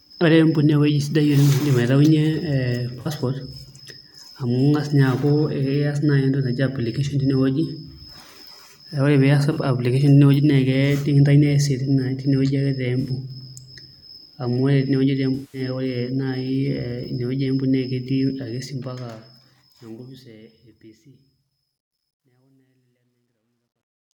Ore Embu naa ewueji sidai niidim aitayunyie passport amu ing'as inye aaku ias naai entoki naji application tinewueji naa ore pee ias application tinewueji naa kintakini naa ake receipt tinewueji ake te Embu amu ore ine wueji e Embu naa ketii ake sininye mpaka enkopis e TSC, neeku naa elelek naa enkitaunoto e passport.